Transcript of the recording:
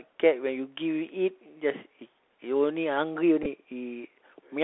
cat when you give you eat just eat he only hungry only eat meow